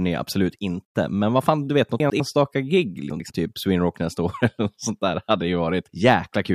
absolut inte. Men vad fan, du vet, något enstaka gig, liksom, typ Sweden Rock nästa år eller något sånt där, hade ju varit jäkla